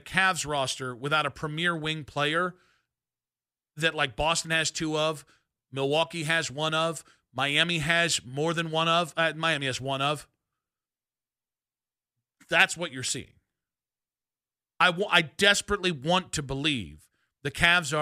Cavs roster without a premier wing player that like Boston has two of, Milwaukee has one of, Miami has more than one of, uh, Miami has one of. That's what you're seeing. I, w- I desperately want to believe the Cavs